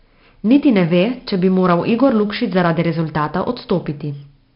Niti ne ve, če bi moral Igor Lukšič zaradi rezultata odstopiti.